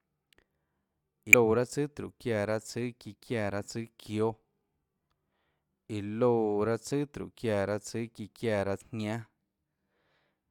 iã loúã raâ tsùàtróhå çiáã tsùâ çíã çiáã raâ tsùâ çióâ, iã loúã raâ tsùàtróhå çiáã tsùâ çíã çiáã raâ jñánâ,